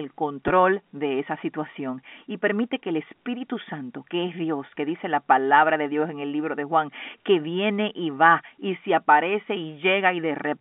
control de esa situación y permite que el Espíritu Santo, que es Dios, que dice la palabra de Dios en el libro de Juan, que viene y va y se aparece y llega y de